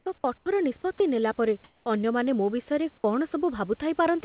ଏକ କଠୋର ନିଷ୍ପତ୍ତି ନେଲା ପରେ, ଅନ୍ୟମାନେ ମୋ ବିଷୟରେ କ'ଣ ସବୁ ଭାବୁଥାଇପାରନ୍ତି